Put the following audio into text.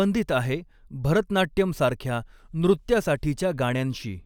संबंधित आहे भरतनाट्यम सारख्या नृत्यासाठीच्या गाण्यांशी.